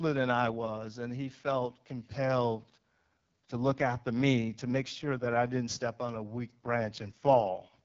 than I was, and he felt compelled to look after me to make sure that I didn't step on a weak branch and fall.